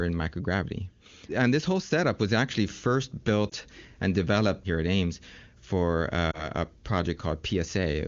in microgravity. And this whole setup was actually first built and developed here at Ames for uh, a project called PSA.